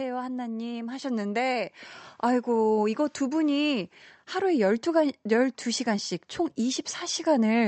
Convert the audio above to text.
한나님 하셨는데, 아이고, 이거 두 분이 하루에 12간, 12시간씩 총 24시간을